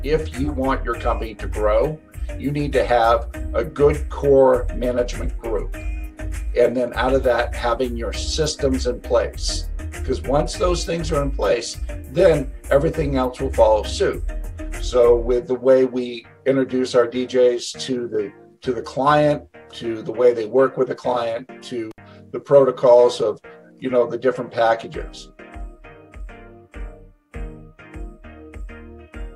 if you want your company to grow you need to have a good core management group. And then out of that, having your systems in place. Because once those things are in place, then everything else will follow suit. So with the way we introduce our DJs to the to the client, to the way they work with the client, to the protocols of you know the different packages.